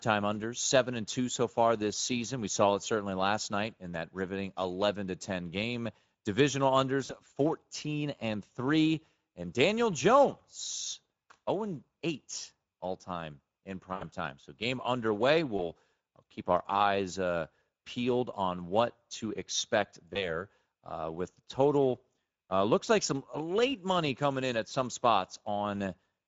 unders, seven and two so far this season. We saw it certainly last night in that riveting 11 to 10 game. Divisional unders, 14 and three, and Daniel Jones, 0 and eight all time in prime time. So game underway. We'll I'll uh, keep our eyes uh, peeled on what to expect Uh, with total, uh, looks like some late money coming in at some spots on